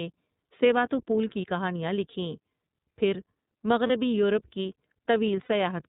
Sevastopol کی کہانیاں لکھیں پھر مغربی یورپ کی طویل سیاحت